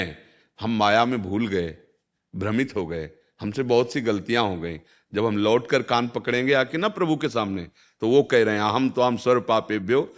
हम माया में भूल गए भ्रमित हो गए हमसे बहुत सी गलतियां हो गई जब हम लौट कर कान पकड़ेंगे आके ना प्रभु के सामने तो वो कह रहे हैं हम तो हम स्वर पापेभ्यो